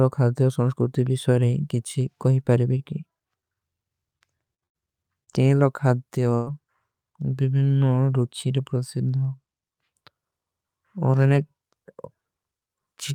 ଖାତେ ହୋ ସଂସ୍କୁର୍ଟି ଵିଶ୍ଵାରେ କୀଛୀ କହୀ ପରେବୀଟୀ। ଚେନ ଖାତେ ହୋ ଭୀଭୀନ ନ ରୁଚ୍ଚୀର। ପ୍ରସିଦ ହୋ ଔର ଏନେ